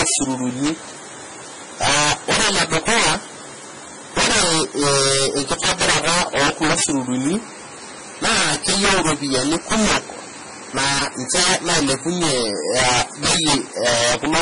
osururuni Ore enedukuya ore enkitobirata ookulo sururuni naa keyieu iropiani kumok naa ninche nailepunye bei e kulo